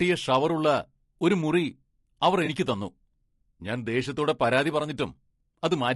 shower ഉള്ള ഒരു മുറി അവർ എനിക്ക് തന്നു, ഞാൻ ദേഷ്യത്തോടെ പരാതി പറഞ്ഞിട്ടും അത്